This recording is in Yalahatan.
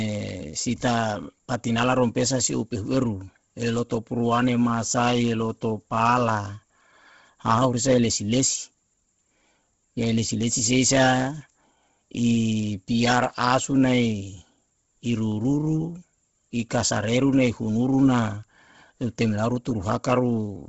sita patinala rompe sa si upe ehu eru eloto puruane masai loto pala hau risa e lesi lesi ye lesi lesi se isa i piara asu nae i ru ruru i kasareru nae i hunuru na uten lau ru turu hakaru